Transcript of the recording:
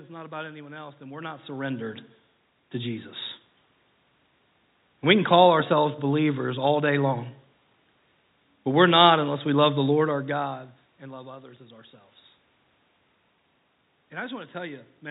it's not about anyone else, then we're not surrendered to Jesus. We can call ourselves believers all day long, but we're not unless we love the Lord our God and love others as ourselves. And I just want to tell you, man,